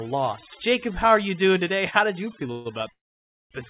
lost. Jacob, how are you doing today? How did you feel about this